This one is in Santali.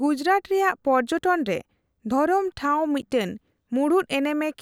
ᱜᱩᱡᱽᱨᱟᱴ ᱨᱮᱭᱟᱜ ᱯᱚᱨᱡᱚᱴᱚᱱ ᱨᱮ ᱫᱷᱚᱨᱚᱢ ᱴᱷᱟᱣ ᱢᱤᱫᱴᱟᱝ ᱢᱩᱬᱩᱫ ᱮᱱᱮᱢᱮ